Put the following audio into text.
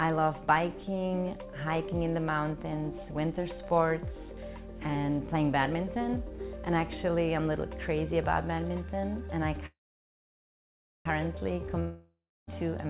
I love biking, hiking in the mountains, winter sports, and playing badminton. And actually, I'm a little crazy about badminton, and I currently two